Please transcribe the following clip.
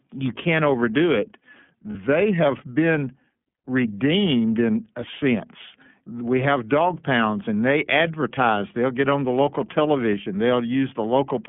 you can't overdo it, they have been redeemed in a sense. We have dog pounds and they advertise. They'll get on the local television. They'll use the local